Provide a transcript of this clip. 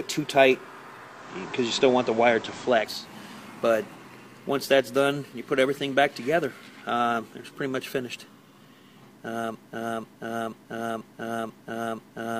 it too tight because you still want the wire to flex. But once that's done, you put everything back together. Um, it's pretty much finished. Um,